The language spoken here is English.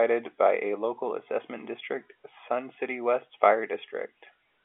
provided by a local assessment district, Sun City West Fire District.